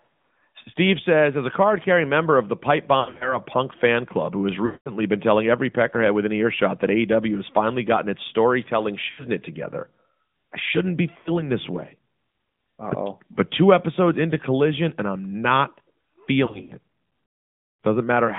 Steve says, as a card carrying member of the Pipe Bomb era punk fan club, who has recently been telling every peckerhead within earshot that AEW has finally gotten its storytelling shiznit together, I shouldn't be feeling this way. Uh oh. But, but two episodes into Collision, and I'm not feeling it. Doesn't matter